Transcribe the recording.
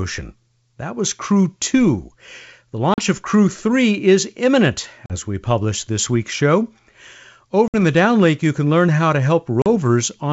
Ocean. That was Crew 2. The launch of Crew 3 is imminent as we publish this week's show. Over in the Downlink, you can learn how to help rovers on